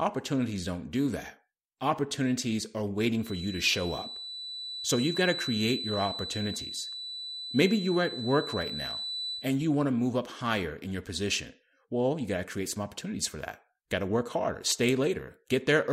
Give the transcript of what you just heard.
Opportunities don't do that. Opportunities are waiting for you to show up. So you've got to create your opportunities. Maybe you're at work right now and you want to move up higher in your position. Well, you got to create some opportunities for that. Got to work harder, stay later, get there